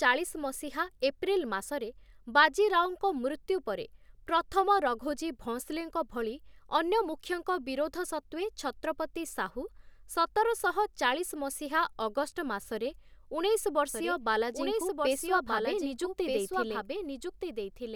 ଚାଳିଶ ମସିହା ଏପ୍ରିଲ୍‌ ମାସରେ ବାଜିରାଓଙ୍କ ମୃତ୍ୟୁ ପରେ, ପ୍ରଥମ ରଘୋଜୀ ଭୋଁସଲେଙ୍କ ଭଳି ଅନ୍ୟ ମୁଖ୍ୟଙ୍କ ବିରୋଧ ସତ୍ତ୍ୱେ ଛତ୍ରପତି ସାହୁ ସତରଶହ ଚାଳିଶ ମସିହା ଅଗଷ୍ଟ ମାସରେ ଉଣେଇଶ ବର୍ଷୀୟ ବାଲାଜୀଙ୍କୁ ପେଶ୍‌ୱା ଭାବେ ନିଯୁକ୍ତି ଦେଇଥିଲେ ।